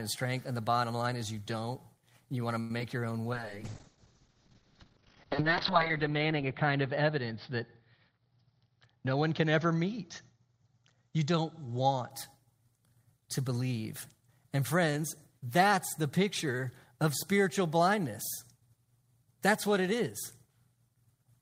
and strength, and the bottom line is you don't. You want to make your own way. And that's why you're demanding a kind of evidence that no one can ever meet. You don't want to believe. And friends, that's the picture of spiritual blindness. That's what it is.